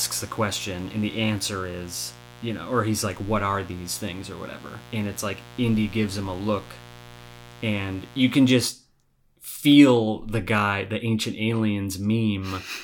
the question and the answer is you know or he's like what are these things or whatever and it's like indy gives him a look and you can just feel the guy the ancient aliens meme